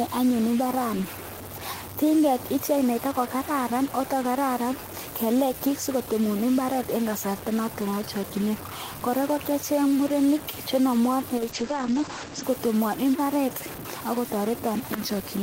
anyu imbarani. Tinget icheng netakokararan ako takokararan kelekyik asikotemuun imbarer en kasarta notok neboo chokchinet. Kora ko kiacheng murenik chenomwon eichukan sikotemwo imbaret ak kotoreton en chokchinet.